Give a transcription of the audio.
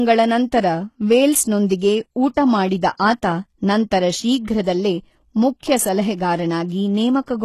ತಿಂಗಳ ನಂತರ ವೇಲ್ಸ್‌ನೊಂದಿಗೆ ಊಟ ಮಾಡಿದ ಆತ ನಂತರ ಶೀಘ್ರದಲ್ಲೇ ಮುಖ್ಯ ಸಲಹೆಗಾರನಾಗಿ ನೇಮಕಗೊಂಡರು.